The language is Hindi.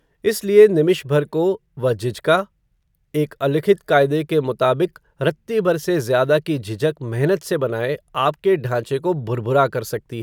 इसलिए निमिष भर को, वह झिझका, एक अलिखित काय़दे के मुताबिक़, रत्ती भर से ज्य़ादा की झिझक मेहनत से बनाए, आपके ढांचे को भुरभुरा कर सकती